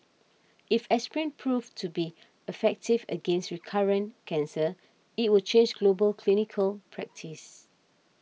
if aspirin proves to be effective against recurrent cancer it will change global clinical practice